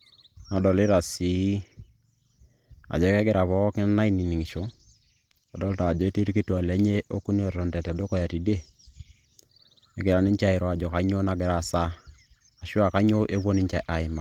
nadolita sii ajo egira pookin anining'isho, nadolta ajo egira irkituak lenye okuni otonita te dukuya tidie negira ninje airo ajo kanyo nagira aasa ashu aa kanyo epuo ninje aimaki.